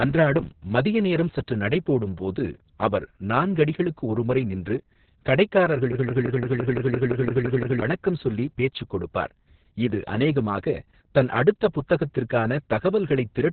அன்றாடம் மதிய நேரம் சற்று நடைபோடும் போது அவர் நான்கடிகளுக்கு ஒருமுறை நின்று கடைக்காரர்களிடமும் வணக்கம் சொல்லி பேச்சுக் கொடுப்பார், இது அநேகமாக தன் அடுத்த புத்தகத்திற்கான தகவல்களைத்